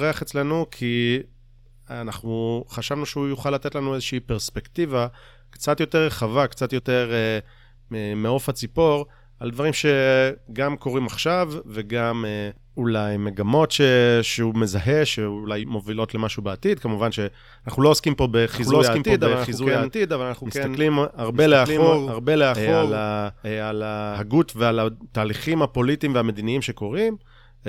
אצלנו, כי אנחנו חשבנו שהוא יוכל לתת לנו איזושהי פרספקטיבה קצת יותר רחבה, קצת יותר אה, מעוף הציפור, על דברים שגם קורים עכשיו וגם אה, אולי מגמות ש... שהוא מזהה, שאולי מובילות למשהו בעתיד. כמובן שאנחנו לא עוסקים פה בחיזוי העתיד, אבל אנחנו כן מסתכלים הרבה לאחור אה, על ה... ההגות ועל התהליכים הפוליטיים והמדיניים שקורים,